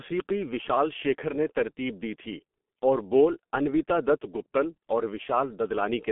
موسیقی وشال شیکھر نے ترتیب دی تھی، اور بول انویتا دت گپتن اور وشال ددلانی کے